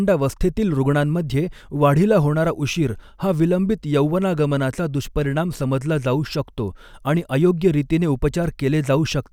पौगंडावस्थेतील रुग्णांमध्ये, वाढीला होणारा उशीर हा विलंबित यौवनागमनाचा दुष्परिणाम समजला जाऊ शकतो आणि अयोग्य रीतीने उपचार केले जाऊ